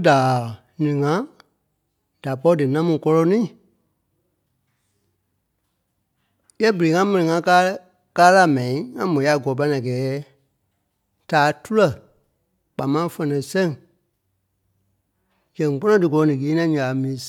da niŋa da pɔ̂ri di nâmu kɔ́lɔnii? Yɛ̂ berei ŋá mɛni ŋá káai káa la mai, ŋá mo ya gɔɔ pilanii a gɛɛ taa tulɛ kpaa fɛnɛ-sɛŋ zɛŋ kpɔnɔ di gɔlɔŋ diɣeniɛi su nyaa ɓa mii-sɛŋ.